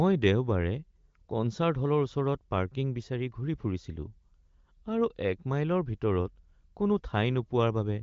মই দেওবাৰে কনচাৰ্ট হলৰ ওচৰত পাৰ্কিং বিচাৰি ঘূৰি ফুৰিছিলো আৰু এক মাইলৰ ভিতৰত কোনো ঠাই নোপোৱাৰ বাবে